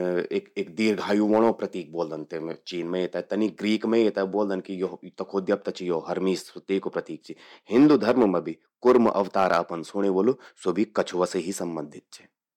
एक दीर्घायु ह्वोंणो प्रतीक ब्वोलदन येते। तनि ग्रीक मां येते ब्वोदन कि तखो द्यब्ता चि यो हर्मीस तेकु प्रतीक चि। हिंदू धर्म मां भी कुर्म अवतार आपन सूणी व्होलु। स्वो भी कछुआ से संबंधित चि।